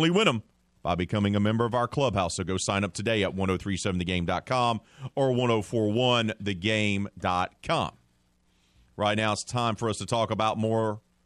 only win them by becoming a member of our clubhouse. So go sign up today at 1037thegame.com or 1041thegame.com. Right now, it's time for us to talk about more